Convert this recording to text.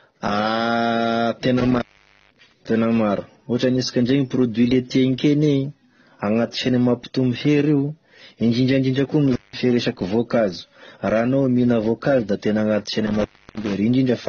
Tena tena maro ohatry anisika ndray igny produit laitier igny keny agnatisany mampitombo hery io, indrindrindrindra koa moa fe resaky voankazo raha anao e mihina voankazo da tena agnatisany hery, indrindra fa